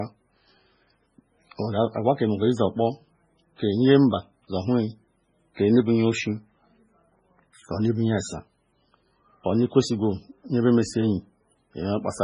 aqwaken bumako nhe gokpo ke nye-mba sohuye keni ibuyozhi or nebunye-osaa or nekwusugwo nye bemesi enyi or nye bekpasiakpa,